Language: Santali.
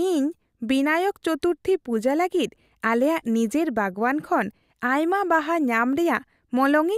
ᱤᱧ ᱵᱤᱱᱟᱭᱚᱠ ᱪᱚᱛᱩᱨᱛᱷᱤ ᱯᱩᱡᱟᱹ ᱞᱟᱹᱜᱤᱫ ᱟᱞᱮᱭᱟᱜ ᱱᱤᱡᱮᱨ ᱵᱟᱜᱣᱟᱱ ᱠᱷᱚᱱ ᱟᱭᱢᱟ ᱵᱟᱦᱟ ᱧᱟᱢ ᱨᱮᱭᱟᱜ ᱢᱚᱞᱚᱝ